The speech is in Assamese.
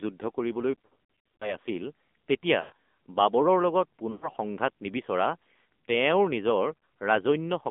যুদ্ধ কৰিবলৈ প্ৰস্তুতি চলাই আছিল, তেতিয়া বাবৰৰ লগত পুনৰ সংঘাত নিবিচৰা তেওঁৰ নিজৰ ৰাজন্যসকলে